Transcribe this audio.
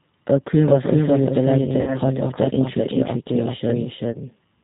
a crane was also utilised in course of the intricate operation